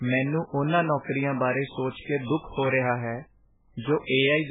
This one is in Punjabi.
ਮੈਨੂੰ ਉਨ੍ਹਾਂ ਨੌਕਰੀਆਂ ਬਾਰੇ ਸੋਚ ਕੇ ਦੁੱਖ ਹੋ ਰਿਹਾ ਹੈ ਜੋ ਏ.ਆਈ.